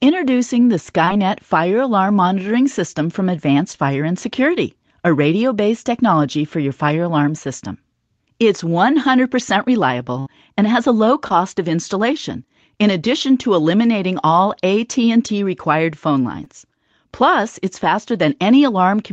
Introducing the Skynet Fire Alarm Monitoring System from Advanced Fire and Security, a radio based technology for your fire alarm system. It's 100% reliable and has a low cost of installation, in addition to eliminating all AT&T required phone lines. Plus, it's faster than any alarm